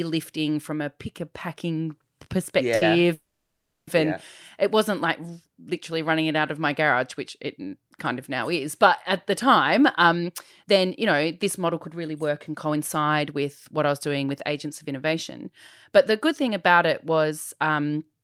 lifting from a picker packing perspective. Yeah, and yeah. it wasn't like literally running it out of my garage, which it kind of now is. But at the time, um, then, you know, this model could really work and coincide with what I was doing with Agents of Innovation. But the good thing about it was um,